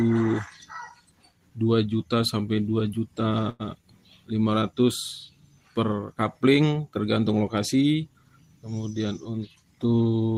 itu 2 juta sampai 2 juta 500 per kapling tergantung lokasi kemudian untuk